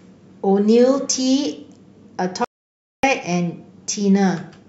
IoniL T Atopiclair and Tena